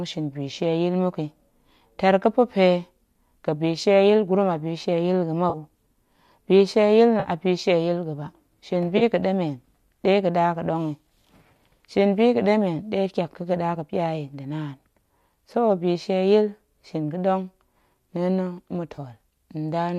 shin bishieyil muk yi, teer ga̱pa̱ pe nbishieyil gurum a bishieyil ga̱ mou, bishieyil a bishieyil ga̱ ba, shin biga̱ɗemen ɗe ga̱ɗa ga̱ɗong yi, shin biga̱ɗemen ɗe tyak ga̱ ga̱ɗa ga̱pya yi nda̱ naan, so bishieyil shin ga̱ɗong, na̱a̱n na̱ ma̱tool, nda